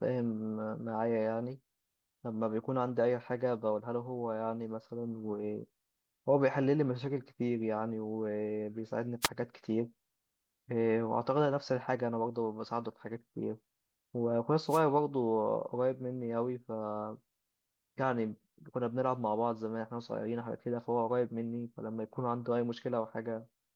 متفاهم معايا يعني لما بيكون عندي اي حاجه بقولها له هو يعني مثلا وهو بيحل لي مشاكل كتير يعني وبيساعدني في حاجات كتير إيه، وأعتقد نفس الحاجة أنا برضه بساعده في حاجات كتير وأخويا الصغير برضه قريب مني أوي ف يعني كنا بنلعب مع بعض زمان إحنا صغيرين وحاجات كده فهو قريب مني فلما يكون عنده أي مشكلة أو حاجة